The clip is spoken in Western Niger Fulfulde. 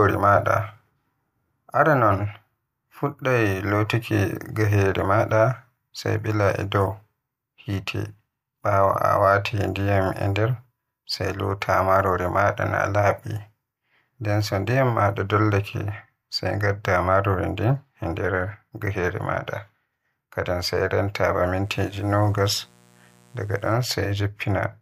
maada, aranon a fuddai lotuki gahere maaada sai bile e dow hite bawo a waati ndiyam e nder. Sai lota marori maada naa laabi, nden so ndiyam maada dollake sai ngadda marori ndin e nder gahere maada. Kadin sai renta ba mantiji nogas, daga don sai jiffina,